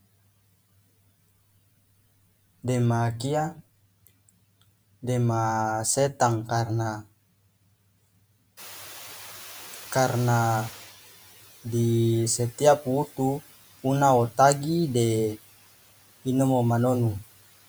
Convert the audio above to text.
dema kia setang karna karna di setiap wutu una otagi de inomo oma nonu